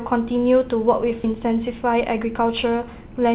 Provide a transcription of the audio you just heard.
continue to work with intensify agriculture land